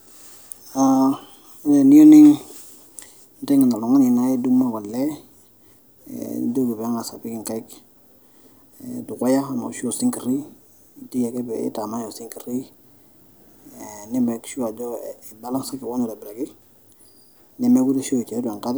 aa ore eniyieu ninteng'en oltung'ani naa idumu ake olee nijoki peeng'as apik inkaik dukuya ena oshi osinkirr nijoki ake piitamay osinkirr ee ni make sure ajo eibalansa kewon aitobiraki nemekureshoi tiatua enkare